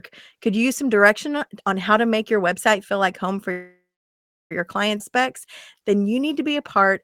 Could you use some direction on how to make your website feel like home for your clients prospects? Then you need to be a part